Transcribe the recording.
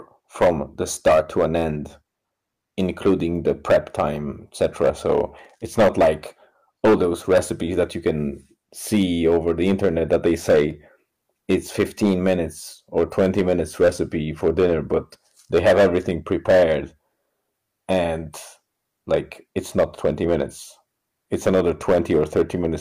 from the start to an end including the prep time, etc. So it's not like all those recipes that you can see over the internet that they say it's 15 minutes or 20 minutes recipe for dinner, but they have everything prepared and like it's not 20 minutes. It's another 20 or 30 minutes